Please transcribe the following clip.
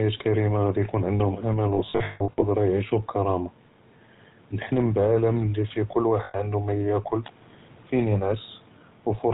חיאת כרימה ראדי יכון ענדهوم אמל, צחה וכראמה, נחלם בעאלם לי פיה כל ואחד ענדו מא יאכל ופין ינעס ופרצה